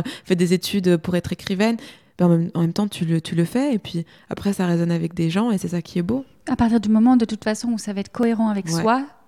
fait des études pour être écrivaine. Ben, en même temps, tu le, tu le fais, et puis après, ça résonne avec des gens, et c'est ça qui est beau. À partir du moment, de toute façon, où ça va être cohérent avec soi,